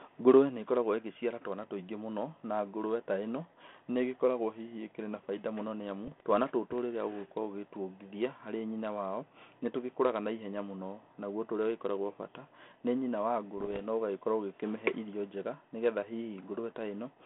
Ngũrũwe nĩ gĩkoragwo ĩgĩciara twana tũingĩ mũno. Na Ngũrũwe ta ĩno, nĩ gĩkoragwo hihi ĩkĩrĩ na baida nĩamu, twana tũtũ rĩrĩa ũgũkorwo ũgĩtwongithia harĩ nyĩna wayo, nĩtũgĩkũraga na ihenya mũno. Naguo ũndũ ũrĩa ũgĩkoragwo wa bata nĩ nyina wa ngũrũwe ĩno, ũgagĩkorwo ũkĩmĩhe irio njega nĩ getha hihi ngũrũwe ta ĩno,